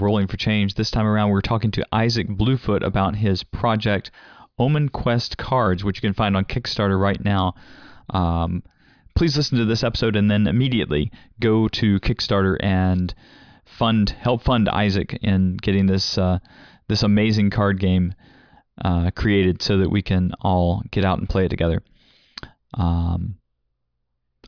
Rolling for Change. This time around, we're talking to Isaac Bluefoot about his project Omen Quest Cards, which you can find on Kickstarter right now. Um, please listen to this episode and then immediately go to Kickstarter and fund help fund Isaac in getting this uh, this amazing card game uh, created so that we can all get out and play it together. Um,